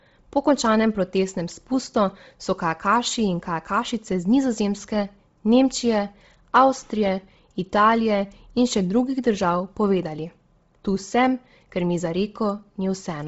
Po končanem protestnem spustu so kajakaši in kajakašice z Nizozemske, Nemčije, Avstrije, Italije in še drugih držav povedali: "Tu sem, ker mi za reko ni vseeno.